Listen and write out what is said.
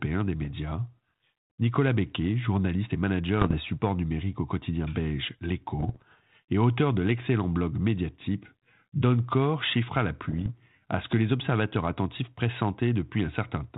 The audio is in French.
des médias, Nicolas Becquet, journaliste et manager des supports numériques au quotidien belge L'Echo, et auteur de l'excellent blog Médiatype, donne corps, chiffre à l'appui, à ce que les observateurs attentifs pressentaient depuis un certain